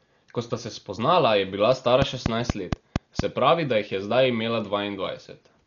Ko sta se spoznala, je bila stara šestnajst let, se pravi, da jih je zdaj imela dvaindvajset.